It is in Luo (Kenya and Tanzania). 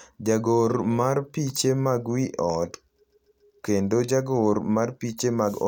jagor mar piche mag wi ot kendo jagor mar piche mag